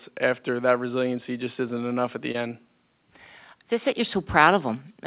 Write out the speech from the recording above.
after that resiliency just isn't enough at the end? just that you're so proud of them. I